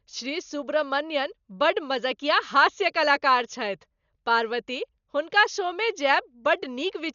श्री सुब्रमण्यन बड्ड मजकिया हास्य कलाकार छथि। पार्वती, हुनका शोमे जायब बड्ड नीक